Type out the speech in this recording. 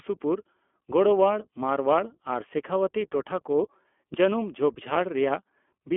ᱥᱩᱨᱼᱥᱩᱯᱩᱨ ᱜᱳᱲᱳᱣᱟᱲ, ᱢᱟᱨᱣᱟᱲ, ᱟᱨ ᱥᱮᱠᱷᱟᱣᱟᱛᱤ, ᱴᱚᱴᱷᱟ ᱠᱚ ᱡᱟᱱᱩᱢ ᱡᱷᱳᱯᱡᱷᱟᱲ ᱨᱮᱭᱟᱜ